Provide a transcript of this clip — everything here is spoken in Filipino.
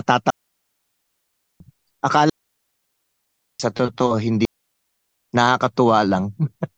matatawa Akala sa totoo hindi Nakakatuwa lang.